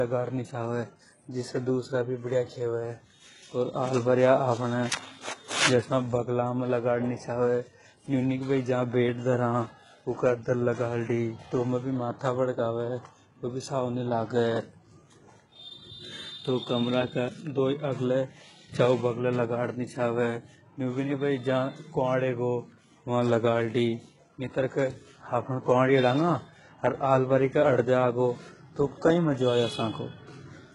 लगड़ नि चावे जिसे दूसरा भी बढ़िया खेवे। तो उमें भी माथा भड़कावे। वे भी साव नि लागे तो कमरा के अगले या बगले लगाड़ नि चावे। न्यू भी नि भई जहां क्वाड हेगो वा लगाड ली।